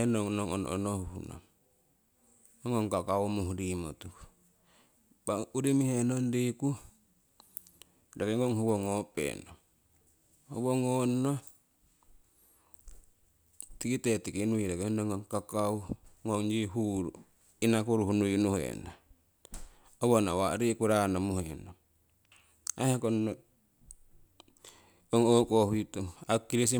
mihenong nong ono ono huhnong, ho ngong kakau muuh rimotuku impa urii mihenong riku roki ngong howo ngopenong, howo ngongno tikite tiki nui roki honong ngong kakau ngong yii huuru inakuruh niunuhenong. Owo nawa' riku rano muhenong, aii ehkonno ong o'ko huitong ai